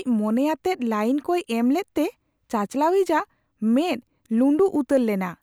ᱢᱚᱱᱮᱭᱟᱛᱮᱫ line ᱠᱚᱭ ᱮᱢᱞᱮᱫ ᱛᱮ ᱪᱟᱪᱟᱞᱟᱣᱤᱡ ᱟᱜ ᱢᱮᱫ ᱞᱩᱸᱰᱩ ᱩᱛᱟᱹᱨ ᱞᱮᱱᱟ ᱾